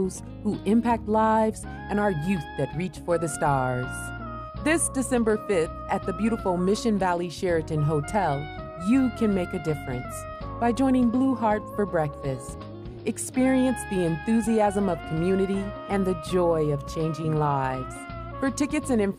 who impact lives and our youth that reach for the stars. This December 5th at the beautiful Mission Valley Sheraton Hotel, you can make a difference by joining Blue Heart for breakfast. Experience the enthusiasm of community and the joy of changing lives. For tickets and